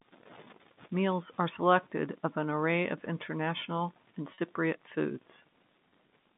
Meals are selected of an array of international and Cypriot foods.